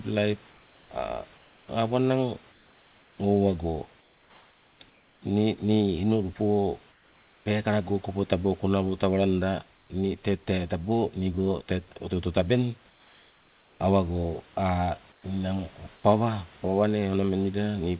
laip anananang owago nii- nii inulupo peekala go okopoko tabo konawo tawalanda nii tee tabo ningo tee oto oto tabeng, awago ninang pawa, pawa nee onomeng lila nii